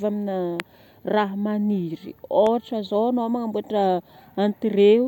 avy amina raha magniry. Ôhatra zao anao magnamboatra entrée io,